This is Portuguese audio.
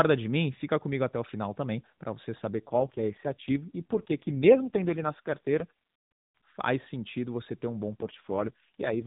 de mim, fica comigo até o final também, para você saber qual que é esse ativo e por que que mesmo tendo ele nessa carteira, faz sentido você ter um bom portfólio e aí